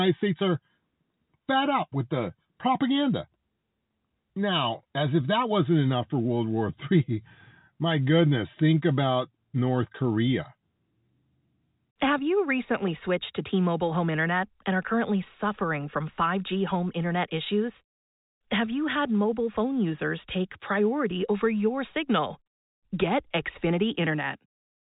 States are fed up with the propaganda. Now, as if that wasn't enough for World War III, my goodness, think about North Korea. Have you recently switched to T Mobile home internet and are currently suffering from 5G home internet issues? Have you had mobile phone users take priority over your signal? Get Xfinity Internet.